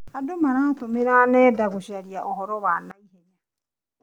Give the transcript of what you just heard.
Andũ maratũmĩra nenda gũcaria ũhoro wa naihenya.